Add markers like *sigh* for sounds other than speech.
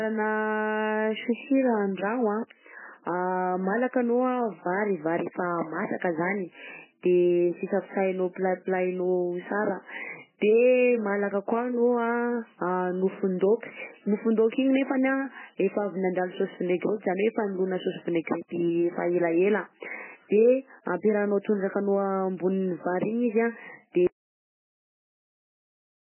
Amboarana sushi raha an-dragno anh, *hesitation* malaka anao anh vary vary efa masaka zany, de fisafisahinao pilapilahinao sara, de malaka koa anao anh *hesitation* nofon-daoka, nofon-daoka igny nefany anh efa avy nandalo saosy vinaigrety zany hoe efa nilona saosy vinaigrety efa elaela, de ampiarahanao tondrakanao ambonin'ny vary igny izy anh de